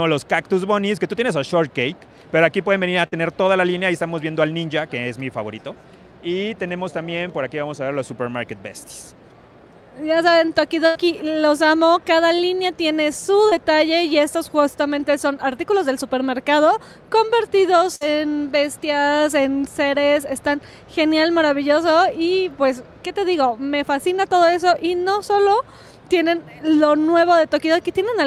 los Cactus Bunnies, que tú tienes a Shortcake, pero aquí pueden venir a tener toda la línea y estamos viendo al Ninja, que es mi favorito. Y tenemos también, por aquí vamos a ver los Supermarket Besties. Ya saben, Tokidoki, los amo. Cada línea tiene su detalle y estos justamente son artículos del supermercado convertidos en bestias, en seres. Están genial, maravilloso. Y pues, ¿qué te digo? Me fascina todo eso y no solo tienen lo nuevo de Tokidoki, tienen